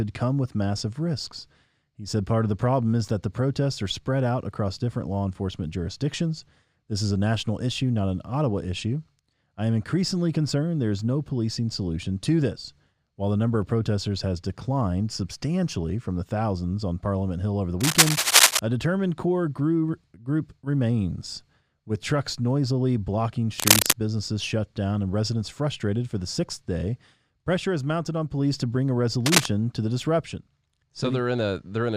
could come with massive risks. He said part of the problem is that the protests are spread out across different law enforcement jurisdictions. This is a national issue, not an Ottawa issue. I am increasingly concerned there is no policing solution to this. While the number of protesters has declined substantially from the thousands on Parliament Hill over the weekend, a determined core group remains. With trucks noisily blocking streets, businesses shut down, and residents frustrated for the sixth day, pressure is mounted on police to bring a resolution to the disruption. So they're in a they're in a